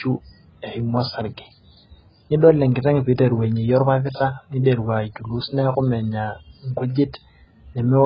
eimua osarge, nidol enkiteng' pee eiteru ainyeyie orpapita, niteru aijuluus neeku menya nkujit, nemeok